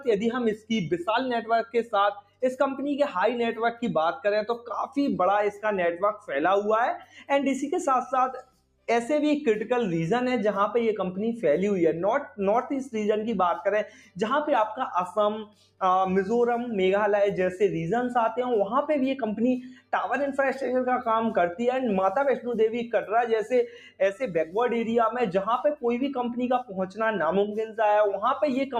यदि हम इसकी विशाल नेटवर्क के साथ इस कंपनी के हाई नेटवर्क की बात करें तो काफ़ी बड़ा इसका नेटवर्क फैला हुआ है एंड इसी के साथ साथ ऐसे भी क्रिटिकल रीजन है जहाँ पे ये कंपनी फैली हुई है नॉर्थ नॉर्थ ईस्ट रीजन की बात करें जहाँ पे आपका असम मिज़ोरम मेघालय जैसे रीजन्स आते हैं वहाँ पे भी ये कंपनी टावर इंफ्रास्ट्रक्चर का काम करती है एंड माता वैष्णो देवी कटरा जैसे ऐसे बैकवर्ड एरिया में जहाँ पे कोई भी कंपनी का पहुँचना नामुमकिन सा है वहाँ पे ये